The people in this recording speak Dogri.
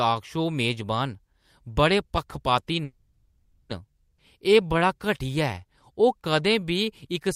टॉक शो मेजबान बड़े पक्खपाती न, एह् बड़ा घटिया ऐ। ओह् कदें बी इक